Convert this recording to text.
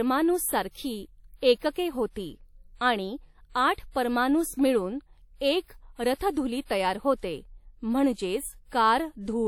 परमानुस सारखी एकके होती आणि आठ परमानुस मिळून एक रथधुली तयार होते म्हणजेच कार धूळ.